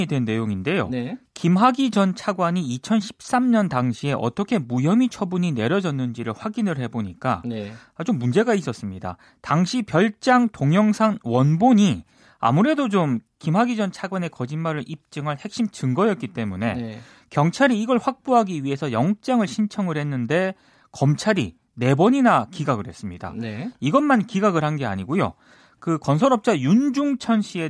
된 내용인데요. 네. 김학의 전 차관이 2013년 당시에 어떻게 무혐의 처분이 내려졌는지를 확인을 해보니까 네. 좀 문제가 있었습니다. 당시 별장 동영상 원본이 아무래도 좀 김학의 전 차관의 거짓말을 입증할 핵심 증거였기 때문에 네. 경찰이 이걸 확보하기 위해서 영장을 신청을 했는데 검찰이 네 번이나 기각을 했습니다. 네. 이것만 기각을 한 게 아니고요. 그 건설업자 윤중천 씨에